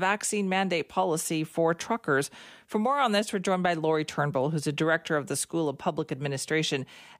vaccine mandate policy for truckers. For more on this, we're joined by Lori Turnbull, who's a director of the School of Public Administration